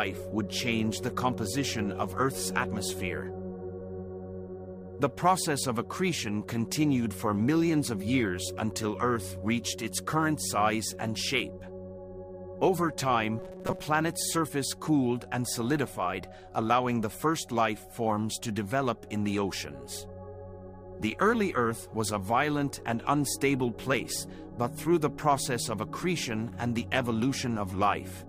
life would change the composition of Earth's atmosphere. The process of accretion continued for millions of years until Earth reached its current size and shape. Over time, the planet's surface cooled and solidified, allowing the first life forms to develop in the oceans. The early Earth was a violent and unstable place, but through the process of accretion and the evolution of life,